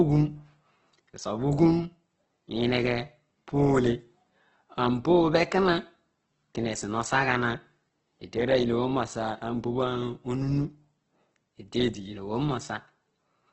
ohls ekona kine zolo ho sagha eduarooy iloghe nio nosa aba bhouuhu edeedi iloghu mio nosa